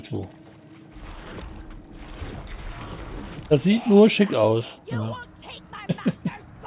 Irgendwo. Das sieht nur schick aus. Ja.